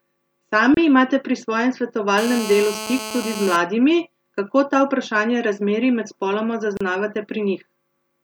Sami imate pri svojem svetovalnem delu stik tudi z mladimi, kako ta vprašanja razmerij med spoloma zaznavate pri njih?